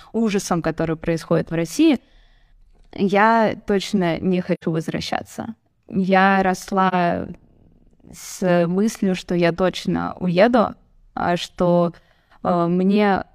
ужасом, который происходит в России. Я точно не хочу возвращаться. Я росла с мыслью, что я точно уеду, а что мне